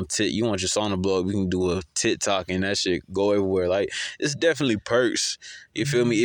tit, you want your song to blow We you can do a TikTok and that shit go everywhere. Like it's definitely perks. You feel mm-hmm. me?